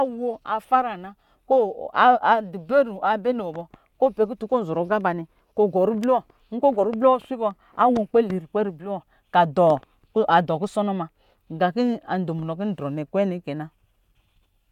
awɔ afara na kɔ kɔ a bɛ riwɔ bɔ kɔ ɔpɛ kutu nkɔ ɔnzɔrɔ aga ba nɛ kɔ ɔgɔ ribli wɔ uswi nkɔ ɔgɔ ribli swi bɔ aya banɛ akpɛ li lulapɛ nɓu wɔ kɔ adɔ kusɔnɔ ma nga kɔ ndɔ munɔ kɔ ndrɔ kwɛ nɛ kɛ na